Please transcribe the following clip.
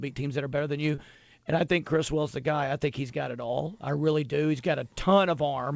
beat teams that are better than you. And I think Criswell's the guy. I think he's got it all. I really do. He's got a ton of arm.